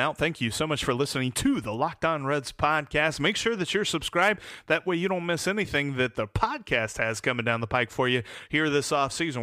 out. Thank you so much for listening to the Locked On Reds podcast. Make sure that you're subscribed. That way you don't miss anything that the podcast has coming down the pike for you here this off season.